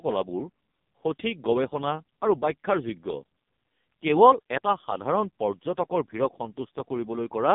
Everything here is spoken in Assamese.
শিল্পকলাবোৰ সঠিক গৱেষণা আৰু ব্যাখ্যাৰ যোগ্য, কেৱল এটা সাধাৰণ পৰ্য্যটকৰ ভীৰক সন্তুষ্ট কৰিবলৈ কৰা